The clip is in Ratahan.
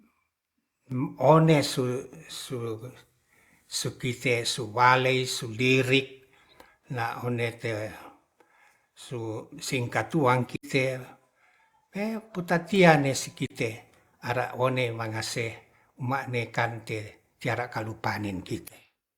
one su-su-sukite su walei su lirik na hone te su singkat tuang kite ee kutatiale su kite ara one magase wane kante tiara kalu panen kite